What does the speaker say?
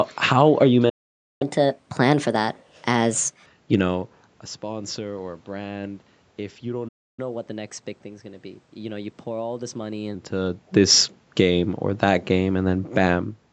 how are you meant to plan for that as, you know, a sponsor or a brand? If you don't know what the next big thing is going to be, you know, you pour all this money into this game or that game, and then bam,